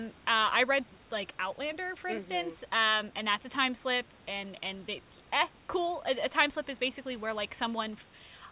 Um, uh, I read like Outlander, for mm-hmm. instance, um, and that's a time slip, and and they, eh, cool. A, a time slip is basically where like someone f-